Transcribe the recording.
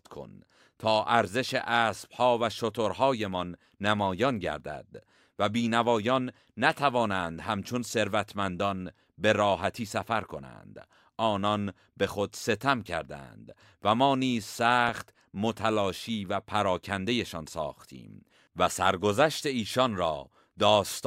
کن تا ارزش اسبها و شترهایمان نمایان گردد و بینوایان نتوانند همچون ثروتمندان به راحتی سفر کنند آنان به خود ستم کردند و ما نیز سخت متلاشی و پراکندهشان ساختیم و سرگذشت ایشان را داستانی